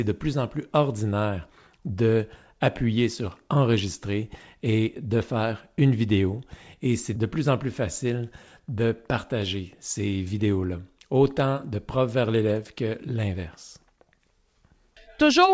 de plus en plus ordinaire de appuyer sur enregistrer et de faire une vidéo. Et c'est de plus en plus facile de partager ces vidéos-là. Autant de preuves vers l'élève que l'inverse. Toujours